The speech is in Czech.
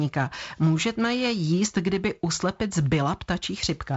Můžete je jíst, kdyby u slepic byla ptačí chřipka?